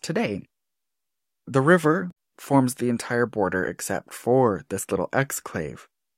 today. The river forms the entire border except for this little exclave,